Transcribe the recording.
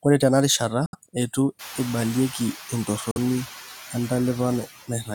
Ore tenarishata, eitu eibalieki entoroni entalipa